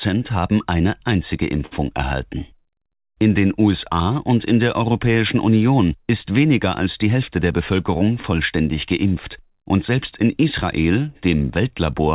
Prozent haben eine einzige Impfung erhalten. In den USA und in der Europäischen Union ist weniger als die Hälfte der Bevölkerung vollständig geimpft und selbst in Israel, dem Weltlabor